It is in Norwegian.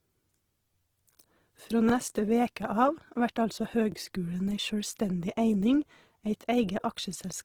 Frå neste veke av vert altså høgskulen ei sjølvstendig eining, eit eige aksjeselskap